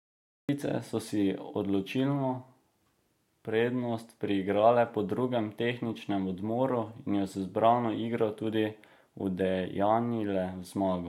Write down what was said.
Gostiteljice so si odločilno prednost priigrale po drugem tehničnem odmoru in jo z zbrano igro tudi udejanjile v zmago.